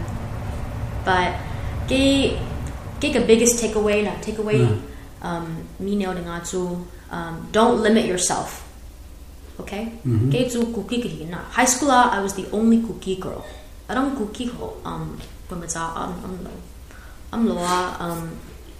but 嘅嘅個 biggest takeaway Takeaway, me 啦 takeaway do 嗯，你要定阿做嗯，don't limit yourself. Okay? Kay zu cookie kahi na. High school I was the only cookie girl. Arang cookie ko um pamaza um um lo. Um lo um